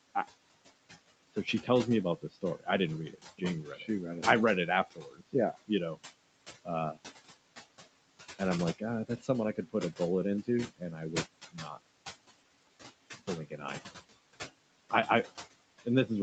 So she tells me about this story. I didn't read it. Oh, Jamie read it. She read it. I read it afterwards. Yeah. You know, uh, and I'm like, ah, that's someone I could put a bullet into, and I would not blink an eye. I, I and this is